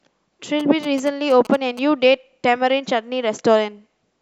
Trilby recently opened a new Date Tamarind Chutney restaurant